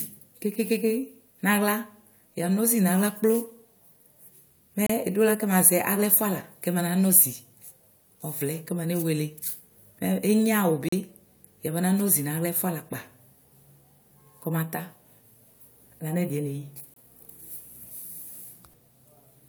kekeke nʋ aɣla yanɔzi naɣla kplo mɛ edola kɛmazɛ nʋ aɣla ɛfʋa la kɛmana nɔzi ɔvlɛ kɛmanewele enye awʋ bɩ yabana nɔzi naɣla ɛfʋa la kpaa kɔmata lanʋ ɛdiɛ neyi.